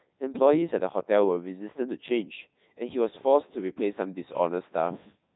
employees at the hotel were resistant to change and he was forced to replace some dishonest staff